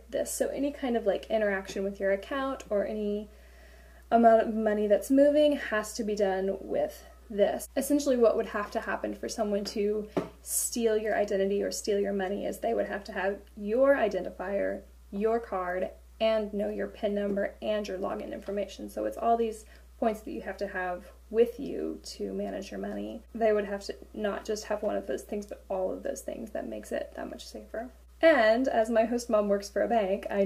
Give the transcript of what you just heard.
this. So any kind of like interaction with your account or any amount of money that's moving has to be done with this. Essentially, what would have to happen for someone to steal your identity or steal your money is they would have to have your identifier, your card, and know your PIN number and your login information. So it's all these points that you have to have with you to manage your money. They would have to not just have one of those things, but all of those things that makes it that much safer. And as my host mom works for a bank, I